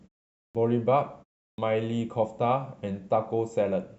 Boribap Maili Kofta and Taco Salad